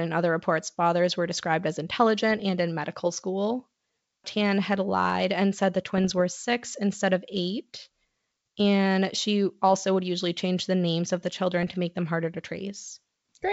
and other reports, fathers were described as intelligent and in medical school. Tann had lied and said the twins were six instead of eight. And she also would usually change the names of the children to make them harder to trace.